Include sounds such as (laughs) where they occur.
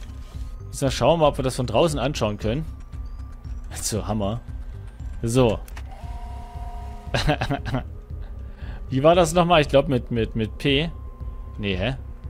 Jetzt mal schauen, ob wir das von draußen anschauen können. So, Hammer. So. (laughs) Wie war das nochmal? Ich glaube mit, mit, mit P. Nee, hä?